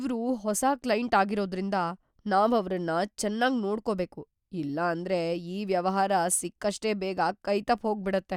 ಇವ್ರು ಹೊಸ ಕ್ಲೈಂಟ್ ಆಗಿರೋದ್ರಿಂದ, ನಾವ್‌ ಅವ್ರನ್ನ ಚೆನ್ನಾಗ್‌ ನೋಡ್ಕೊಬೇಕು ಇಲ್ಲಾಂದ್ರೆ ಈ ವ್ಯವಹಾರ ಸಿಕ್ಕಷ್ಟೇ ಬೇಗ ಕೈತಪ್ಪ್‌ ಹೋಗ್ಬಿಡತ್ತೆ.